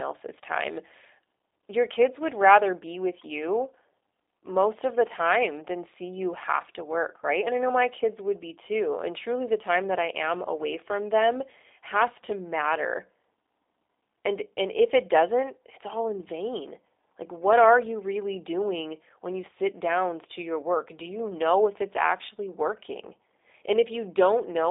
else's time. Your kids would rather be with you most of the time than see you have to work, right? And I know my kids would be too. And truly, the time that I am away from them has to matter and and if it doesn't, it's all in vain. Like what are you really doing when you sit down to your work? Do you know if it's actually working? And if you don't know